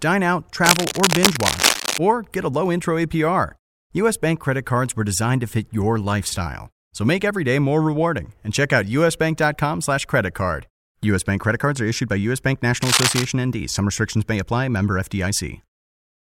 dine out, travel, or binge watch, or get a low intro APR. U.S. Bank credit cards were designed to fit your lifestyle. So make every day more rewarding and check out usbank.com slash credit card. U.S. Bank credit cards are issued by U.S. Bank National Association ND. Some restrictions may apply. Member FDIC.